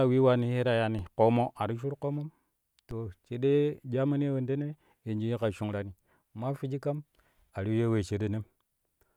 wiu ye ta yaani ƙoomo a ti shur ƙoomom ti sai dai jamani ye wendene ye yiƙƙa shungrani maa fwiji kam a ti yuyyu wee sherehnem